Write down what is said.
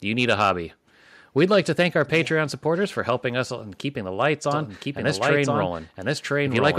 you need a hobby. We'd like to thank our Patreon supporters for helping us and keeping the lights on and this train rolling. If you like